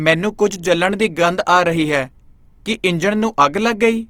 ਮੈਨੂੰ ਕੁੱਝ ਜਲਣ ਦੀ ਗੰਧ ਆ ਰਹੀ ਹੈ। ਕੀ ਇੰਜਣ ਨੂੰ ਅੱਗ ਲੱਗ ਗਈ?